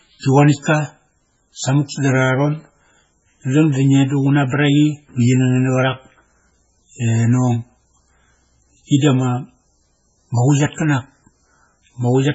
tki qonatk ka. Samuk sada raron. Dadang da ngiequnam braqi ba yi nanan na qarak. E nong, qi di ama, ma qauitk at kanak. Ma quitk at